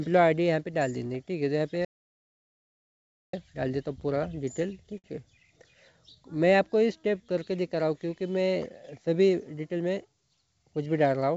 employ I D यहाँ पर डाल देंगे ठीक है तो यहाँ पे डाल देता हूँ पूरा डिटेल ठीक है मैं आपको ये स्टेप करके दिखा रहा हूँ क्योंकि मैं सभी डिटेल में कुछ भी डाल रहा हूँ